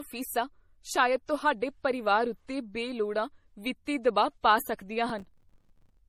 ਫੀਸਾਂ ਸ਼ਾਇਦ ਤੁਹਾਡੇ ਪਰਿਵਾਰ ਉੱਤੇ ਬੇਲੋੜਾ ਵਿੱਤੀ ਦਬਾਅ ਪਾ ਸਕਦੀਆਂ ਹਨ।